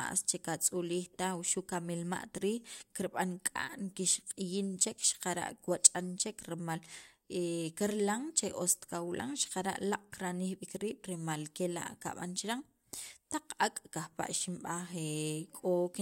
che katz'ulij taj wuxu' kamilma't riij kirb'an k'a'n kixq'iyin chek xaqara' kiwach'an chek rimal kirilan che ost kawilan kaaq' kirajij b'iik riib' rimal kela' kab'an chiran, taq ak' kajpa' cinb'aj k'o